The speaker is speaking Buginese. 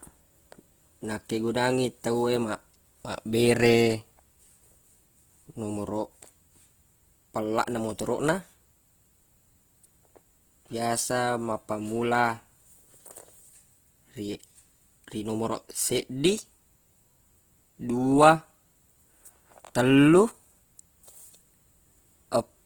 nakkegunangngi tawwe mabbere nomoroq pellaq na motoroq na biasa mappammula ri- ri nomoroq seddi dua tellu eppa